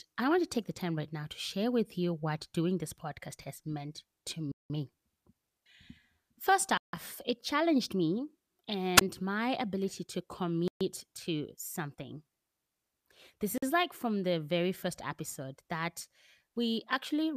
I want to take the time right now to share with you what doing this podcast has meant to me. First off, it challenged me and my ability to commit to something. This is like from the very first episode that we actually